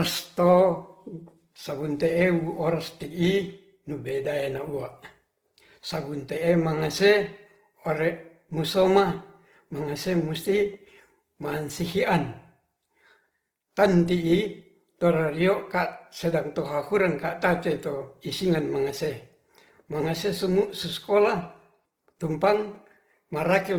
Ores to sagun te'e ores ti'i nubeda ee naua' sagun te'e mangase ore musoma mangese musti mansihi'an tan ti'i torario ka sedang rohahuren ka ta' tate to isingan mangase magase semu sosokolah tumpang. arakel